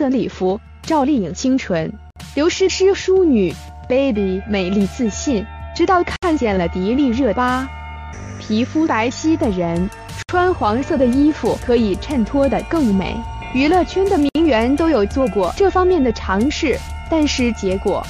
礼服，赵丽颖清纯，刘诗诗淑女，Baby 美丽自信，直到看见了迪丽热巴。皮肤白皙的人穿黄色的衣服可以衬托的更美。娱乐圈的名媛都有做过这方面的尝试，但是结果